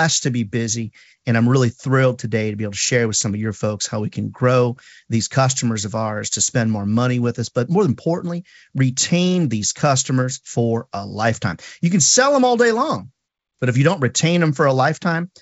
to be busy. And I'm really thrilled today to be able to share with some of your folks how we can grow these customers of ours to spend more money with us, but more importantly, retain these customers for a lifetime. You can sell them all day long, but if you don't retain them for a lifetime,